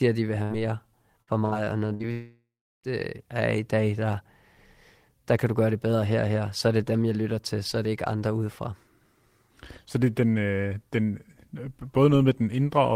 at de vil have mere for mig, og når de øh, jeg i dag, der der kan du gøre det bedre her og her, så er det dem, jeg lytter til, så er det ikke andre udefra. Så det er den, øh, den, øh, både noget med den indre og